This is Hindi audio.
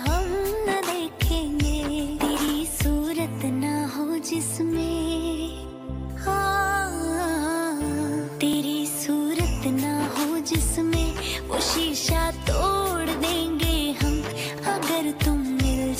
जिसमें वो शीशा तोड़ देंगे हम अगर तुम मिल